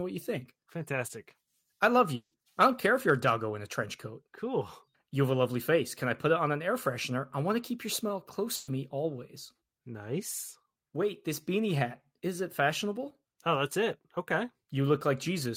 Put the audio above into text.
what you think. Fantastic. I love I don't care if you're a doggo in a trench coat. Cool. You have a lovely face. Can I put it on an air freshener? I want to keep your smell close to me always. Nice. Wait, this beanie hat, is it fashionable? Oh, that's it. Okay. You look like Jesus